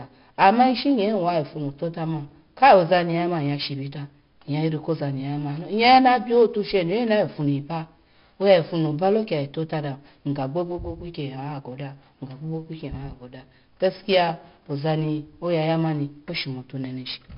ama ishinye niwa ayo funu totama kai ozaniya ya ma nyya ya shibita nyya hiri koza ni yaya malo nyya ya nu biatu sheno oye na yofunu ba, oya yofunu ba no kiya tota dami nygagbogbo kukya nyya wa goda, nygagbogbo kukya nyya wa goda, gesikiya oza noya yamani osho mutu neneshi,